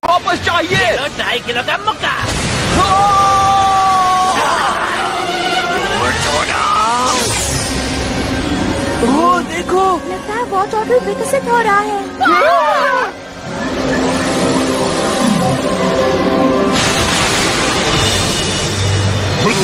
वापस चाहिए तो ढाई किलो का मक्का ओ हाँ। देखो लगता है बहुत ऑर्डर विकसित हो रहा है